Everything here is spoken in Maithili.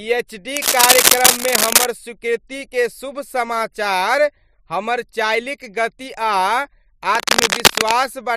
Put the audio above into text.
एच. डी. कार्यक्रम मे हमर स्वीकृति के शुभ समाचार हमर चालि क गति आ आत्म्विश्वास